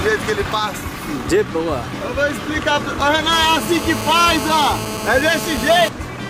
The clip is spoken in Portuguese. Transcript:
jeito que ele passa. De boa. Eu vou explicar pra... Ó, Renan, é assim que faz, ó. É desse jeito.